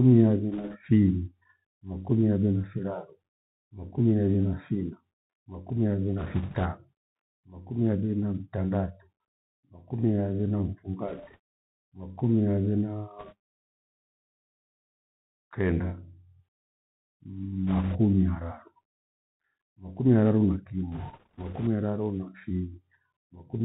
avi na fiwi, makumi avi na firaru, makumi avi na fina, makumi avi na fitanu, makumi avi na mtandatu, makumi avi na mfungate, mkumi avi naa- kenda, makumi araru. Makumi araru na kimo, makumi araru na fiwi, makumi